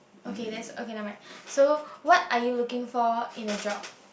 okay that's okay nevermind so what are you looking for in a job